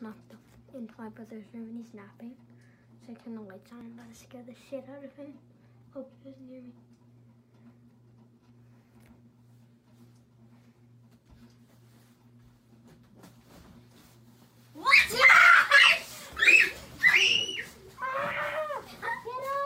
snuck into my brother's room and he's napping. So I turned the lights on and about to scare the shit out of him. Hope he doesn't hear me.